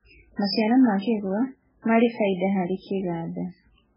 maciaro ma kĩgwa mari baida harĩ iganda